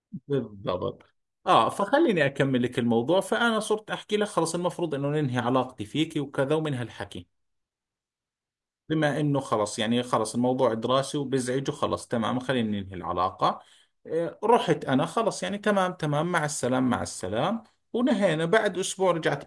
بالضبط اه فخليني اكمل لك الموضوع فانا صرت احكي لك خلص المفروض انه ننهي علاقتي فيكي وكذا ومن هالحكي بما انه خلص يعني خلص الموضوع دراسي وبزعج وخلص تمام خلينا ننهي العلاقة إيه، رحت انا خلص يعني تمام تمام مع السلام مع السلام ونهينا بعد اسبوع رجعت